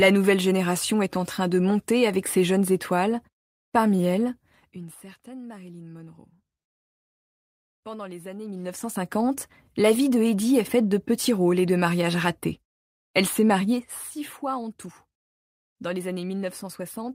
La nouvelle génération est en train de monter avec ses jeunes étoiles, parmi elles, une certaine Marilyn Monroe. Pendant les années 1950, la vie de Eddie est faite de petits rôles et de mariages ratés. Elle s'est mariée six fois en tout, dans les années 1960,